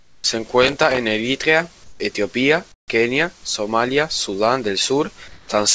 Se encuentra en Eritrea, Etiopía, Kenia, Somalia, Sudán del Sur,